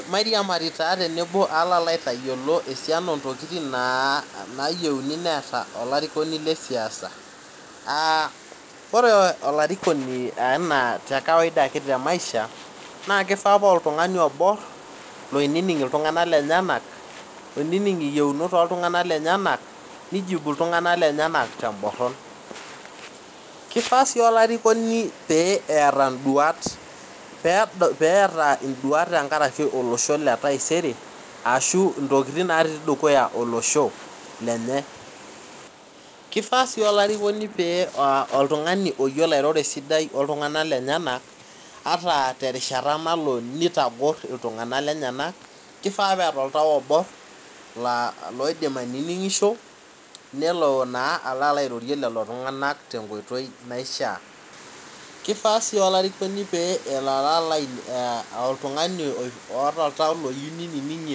mairiamari taa tenebo aloo aitayiolo esiana oo ntokiting naa naarikino neeta olarikoni le siasa ore olarikoni naa kawaida ake te maisha na keifaa paa oltungani oborr loinining iltunganak lenyenak loinining iyieunot oo ltunganak lenyenak neijibuiltunganka lenyenak temborron , keifaa sii olarikoni peeta induat peeta induat tenkaraki olosho le taisere aashu intokiting naati dukuya olosho lenye, keifaa si olarikoni paa oltungani oyiolo airoro esidai oltunganak lenyenak ata terishata nalo neitogorr iltunganak lenyenak keifaa peeta oltau oborr laidim aininingisho nelo naa arorie lelo tunganak tenkoitoi naishaa , keifaa sii olarikoni pa oltungani oata oltau oyieu neininingie